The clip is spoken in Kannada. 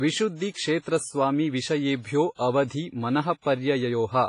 ವಿಶುದ್ಧಿ ಕ್ಷೇತ್ರ ಸ್ವಾಮಿ ವಿಷಯೇಭ್ಯೋ ಅವಧಿ ಮನಃಪರ್ಯಯಯೋಃ